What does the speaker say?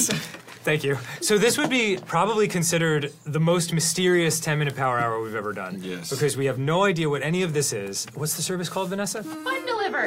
Thank you. So this would be probably considered the most mysterious 10 minute power hour we've ever done. Yes. Because we have no idea what any of this is. What's the service called, Vanessa? Fun delivered.